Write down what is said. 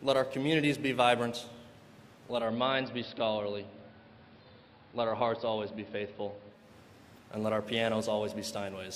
Let our communities be vibrant. Let our minds be scholarly. Let our hearts always be faithful and let our pianos always be Steinways.